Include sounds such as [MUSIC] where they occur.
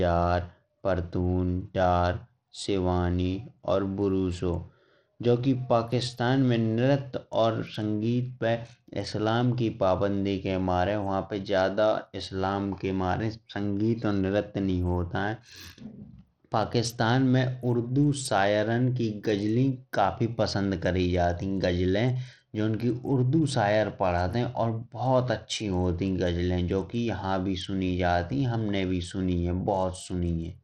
हाजर, पर्टून, दरद, शिनाकी और बुशरो। जो कि पाकिस्तान में नृत्य और संगीत पर इस्लाम की पाबंदी के मारे। भा [HESITATION] पर ज्यादा इस्लाम के मारे ज्यादा नृत्य नी होत आये। पाकिस्तान में उर्दू शायरी की गजलि काफी पसंद करी जात ही जोन कि उर्दू शायर पढ़त है। और बहुत अच्छी होत ही जो कि यहाँ भी सुनी जात ही जो कि हमने भी सुनी है।